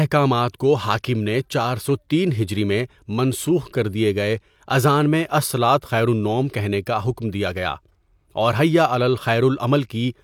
احکامات کو حاکم نے چار سو تین ہجری میں منسوخ کر دیے گئے اذان میں الصلوۃ خیر النوم کہنے کا حکم دیا گیا اور حئی علی خیر العمل کی